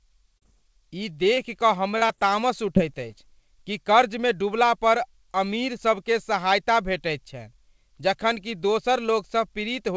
ई देखि कऽ हमरा तामस उठैत अछि कि कर्जमे डुबला पर अमीरसभकेँ सहायता भेटैत छनि जखन कि दोसरलोकसभ पीड़ित